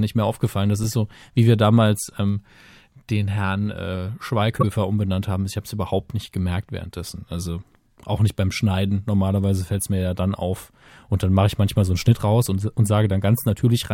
nicht mehr aufgefallen. Das ist so, wie wir damals ähm, den Herrn äh, Schweighöfer umbenannt haben. Ich habe es überhaupt nicht gemerkt währenddessen. Also auch nicht beim Schneiden. Normalerweise fällt es mir ja dann auf. Und dann mache ich manchmal so einen Schnitt raus und, und sage dann ganz natürlich